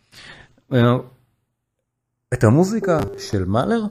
אה, את המוזיקה של מאלר